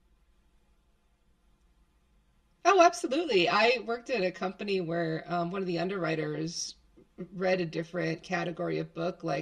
Oh, absolutely. I worked at a company where um, one of the underwriters read a different category of book like